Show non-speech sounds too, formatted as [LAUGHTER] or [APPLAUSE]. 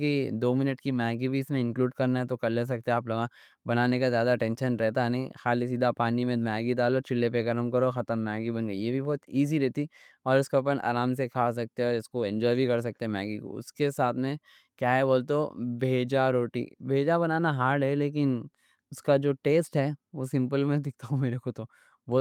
کی دو منٹ کی میگی بھی اس میں انکلوڈ کرنا ہے تو کر لے سکتے آپ لوگا۔ بنانے کا زیادہ ٹینشن رہتا نہیں؛ خالی سیدھا پانی میں [HESITATION] میگی ڈالو، چولے پہ گرم کرو، خطر میگی بن گئی۔ یہ بھی بہت ایزی رہتی اور اس کوں اپن آرام سے کھا سکتے ہو۔ [HESITATION] اس کو انجوائے بھی کر سکتے؛ اس کے ساتھ میں کیا ہے بولتو، بھیجا روٹی۔ بھیجا بنانا ہارڈ ہے لیکن اس کا جو ٹیسٹ ہے وہ سمپل میں دیکھتا ہوں؛ میرے کو تو بہت